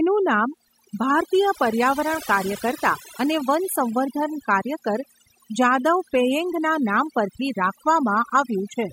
તેનું નામ ભારતીય પર્યાવરણ કાર્યકર્તા અને વનસંવર્ધન કાર્યકર જાદવ પેયેંગના નામ પરથી રાખવામાં આવ્યું છે.